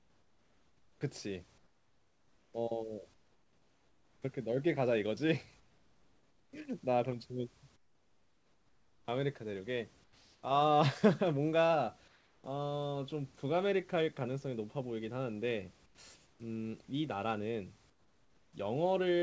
그치. 어, 그렇게 넓게 가자 이거지? 나 그럼 지금 아메리카 대륙에 아, 뭔가 어, 좀 북아메리카일 가능성이 높아 보이긴 하는데 음, 이 나라는